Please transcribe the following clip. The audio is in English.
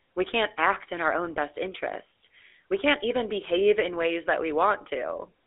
We can't act in our own best interest. We can't even behave in ways that we want to